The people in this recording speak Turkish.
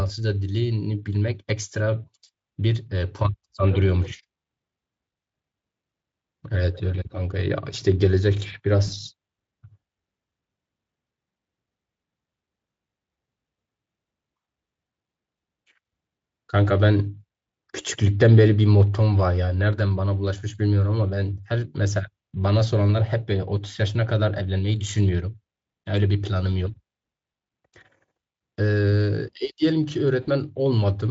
Fransızca dilini bilmek ekstra bir e, puan kazandırıyormuş. Evet öyle kanka ya işte gelecek biraz Kanka ben küçüklükten beri bir mottom var ya. Nereden bana bulaşmış bilmiyorum ama ben her mesela bana soranlar hep böyle 30 yaşına kadar evlenmeyi düşünmüyorum. Öyle bir planım yok. Ee, e, diyelim ki öğretmen olmadım,